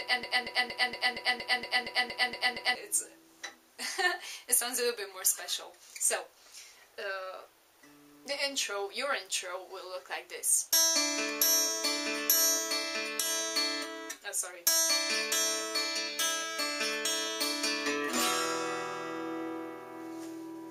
it's it sounds a little bit more special. So, uh, the intro, your intro, will look like this. Oh, sorry.